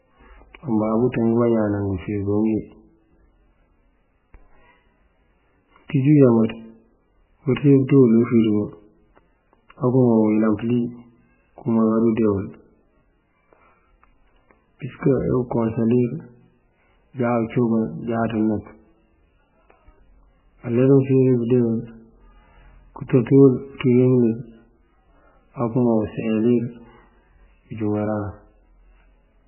bababú aruka ţënk bañaan ná ngëfurigo ngí. Mënţíj uyámaţ mëpursir pënţú wël dí ufurigo okëma uyëlan pëlí këma karudee wël. Pisëk ukonselir jáaţ ucoka jáaţ unëk. Á uler wí mëfíir wí pëndee wël, këtoti kanţú dí mëlik akëma useyalir, këjúŋaran.